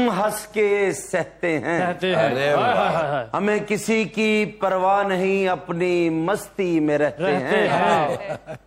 हंस के सहते हैं सहते हैं हमें किसी की परवाह नहीं अपनी मस्ती में रहते, रहते हैं, हाँ।